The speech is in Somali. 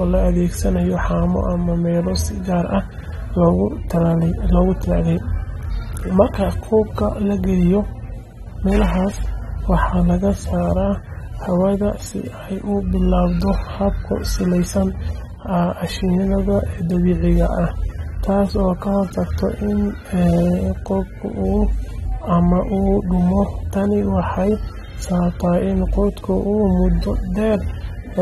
la adeegsanayo haamo ama meelo si gaar ah loogu talagalay. Marka quudka la geliyo meelahaas, waxaa laga saaraa hawada si ay u bilaabato habka siidaaya aashitada dabiiciga ah, taasoo ka hortagta in quudka uu qudhmo ama uu dumo. Tani waxay sababtaa in quudka uu muddo dheer